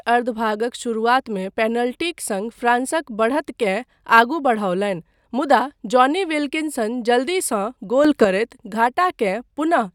अर्द्धभागक शुरुआतमे पेनल्टीक सङ्ग फ्रान्सक बढ़तकेँ आगू बढ़ओलनि, मुदा जॉनी विल्किंसन जल्दीसँ गोल करैत घाटाकेँ पुनः